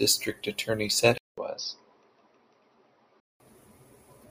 District Attorney said I was.